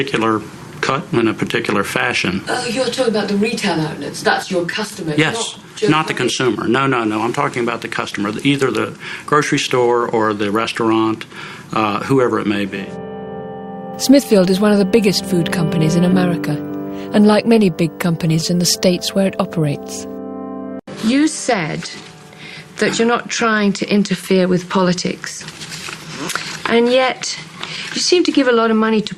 particular cut in a particular fashion. Oh, you're talking about the retail outlets. That's your customer. Yes, not, not the consumer. No, no, no. I'm talking about the customer, either the grocery store or the restaurant, uh, whoever it may be. Smithfield is one of the biggest food companies in America, and like many big companies, in the states where it operates. You said that you're not trying to interfere with politics. And yet, you seem to give a lot of money to